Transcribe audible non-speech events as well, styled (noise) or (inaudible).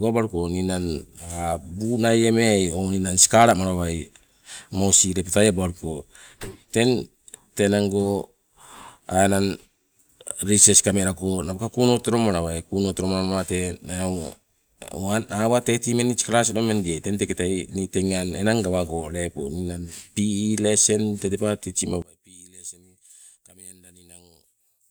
gawabaluko ninang buu naie meai o ninang sikala malawai moosi lepo taiabaluko (noise) teng te enango enang riises kame alako napoka kuuno tolomalawai kuuno tolo malala tee enang wan awa teti minits klas onomendiai, teng teketai teng aang enang gawago lepo ninang pe lesen tee teba teaching babai, pe lesen kameanda ninang